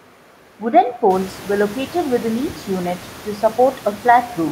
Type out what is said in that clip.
Wooden poles were located within each unit to support a flat